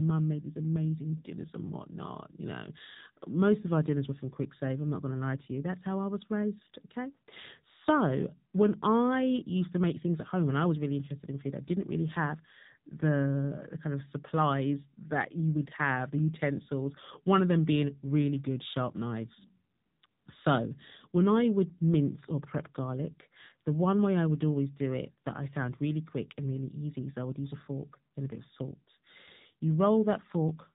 mum made these amazing dinners and whatnot. You know, most of our dinners were from Kwik Save. I'm not going to lie to you. That's how I was raised. Okay. So when I used to make things at home and I was really interested in food, I didn't really have the kind of supplies that you would have, the utensils, one of them being really good sharp knives. So, when I would mince or prep garlic, the one way I would always do it that I found really quick and really easy is I would use a fork and a bit of salt. You roll that fork